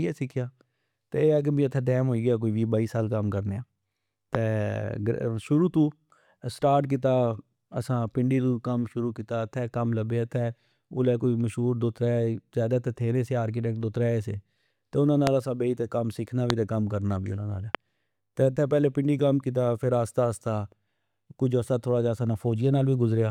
اییہ سکھیا۔ تہ اے آ کہ می اتھہ ٹئم ہوئی گیا وی بائی سال کم کرنیو ۔تہ اگر شروع تو سٹارٹ کیتا اسا پنڈی تو کم شروع کیتا اتے کم لبیا اتہ کوئی مشہور دو ترہ ،ذئدہ تہ تھے نے سے دو ترہ سے ،تہ انا نال اسا بئی تہ کم سکھنا وی تہ کم کرنا وی ۔تہ اتھہ پہلے پنڈی کم کیتا فر آستہ آستہ کج ارسا تھوڑا جا اسا نا فوجیا نال وی گزریا